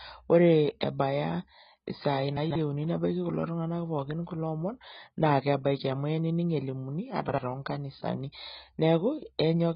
ore ebaya isai nalikini kulo tunganak kulo omon naa kebaiki amu eya nining elimuni toonkanisani niaku enyokita